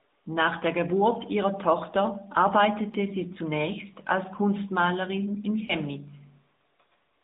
Nach der Geburt ihrer Tochter arbeitete sie zunächst als Kunstmalerin in Chemnitz.